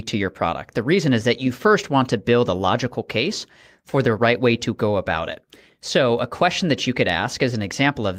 to your product. The reason is that you first want to build a logical case for the right way to go about it. So, a question that you could ask as an example of